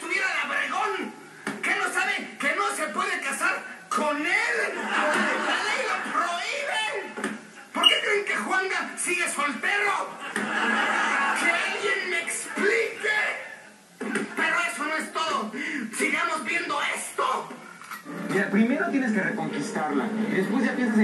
Primero tienes que reconquistarla. Después ya piensas en